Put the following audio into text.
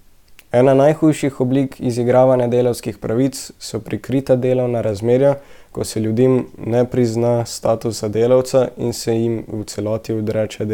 Ena najhujših oblik izigravanja delavskih pravic so prikrita delovna razmerja, ko se ljudem ne prizna status delavca in se jim v celoti odreče